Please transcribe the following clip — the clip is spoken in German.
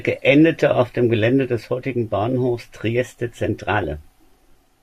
endete auf dem Gelände des heutigen Bahnhofs Trieste Centrale.